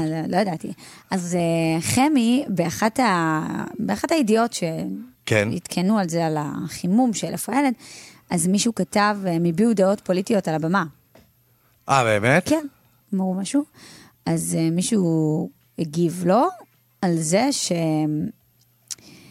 אה, לא, לא ידעתי. אז אה, חמי, באחת, ה... באחת הידיעות כן. שעדכנו כן. על זה, על החימום של איפה הילד, אז מישהו כתב, הם הביעו דעות פוליטיות על הבמה. אה, באמת? כן, אמרו משהו. אז מישהו הגיב לו על זה שהוא